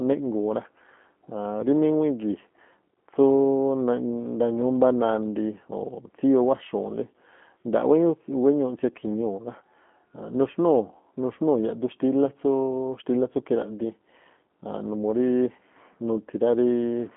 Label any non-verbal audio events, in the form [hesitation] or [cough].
néꞌguu̱n rá. Rí míŋuíí gii̱ tsú [hesitation] ndañúú mbá nandii o̱ tsíyoo wáxu̱u̱nlí nda̱a̱ꞌ [hesitation] wéñuuꞌ tsiakhi̱ñuu̱ rá, nuxnú yaꞌdu xtílá tsúú kiraꞌdiin [hesitation] numuu rí nuthi ríí